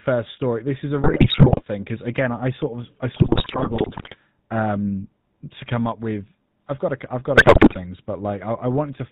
first story. This is a really short thing because again, I sort of, I sort of struggled um, to come up with I've got a, I've got a couple things, but like I, I wanted to